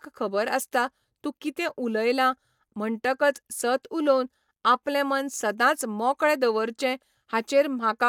खबर आसता तूं कितें उलयलां म्हणटकच सत उलोवन आपलें मन सदांच मोकळें दवरचें हाचेर म्हाक